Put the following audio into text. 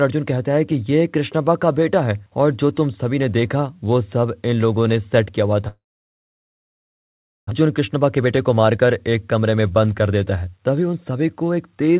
अर्जुन कहता है कि ये कृष्णबा का बेटा है और जो तुम सभी ने देखा वो सब इन लोगों ने सेट किया हुआ अर्जुन कृष्णबा के बेटे को मारकर एक कमरे में बंद कर देता है तभी उन सभी को एक तेज